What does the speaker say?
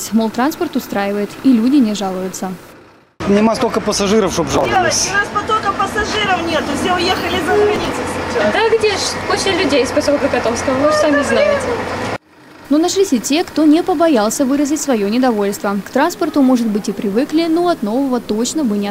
Мол, транспорт устраивает, и люди не жалуются. Нема столько пассажиров, чтобы жаловались. у нас потока пассажиров нет, все уехали за границу сейчас. Да где ж, куча людей из поселка Котовского, вы же сами знаете. Но нашлись и те, кто не побоялся выразить свое недовольство. К транспорту, может быть, и привыкли, но от нового точно бы не